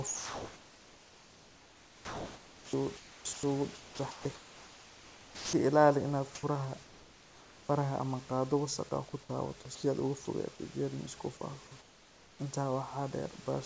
fudud u isugu sax degta. Iska ilaali inaad faraha ama qaaddo wasakh ah ku taabato aad uga fogaato jeermis ku faafo. Intaa waxaa dheer,